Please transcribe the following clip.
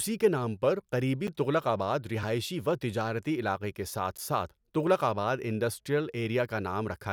اسی کے نام پر قریبی تغلق آباد رہائشی و تجارتی علاقے کے ساتھ ساتھ تغلق آباد انڈسٹریل ایریا کا نام رکھا